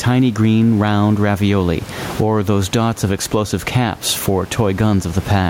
tiny green round ravioli, or those dots of explosive caps for toy guns of the